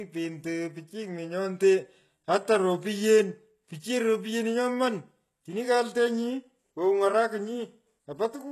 pento. pichiy menyonte. ata ropiyen. Pichiy ropiyeni nyoman. otini kultenyi. wo kuny’arakinyi. kapa turkuu